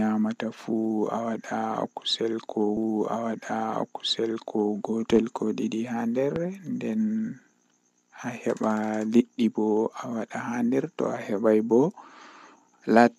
am den don wela